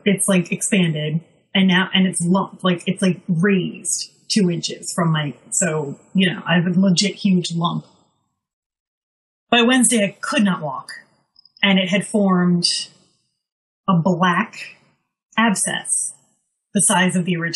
it's like expanded and now and it's lumped like it's like raised two inches from my so you know I have a legit huge lump. By Wednesday, I could not walk, and it had formed a black abscess the size of the original